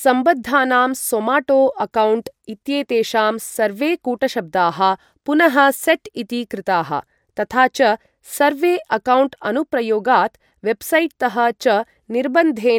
सम्बद्धानां Zomato account इत्येतेषां सर्वे कूटशब्दाः पुनः सेट् इति कृताः, तथा च सर्वे अक्कौण्ट् अनुप्रयोगात् वेब्सैट्तः च निर्बन्धेन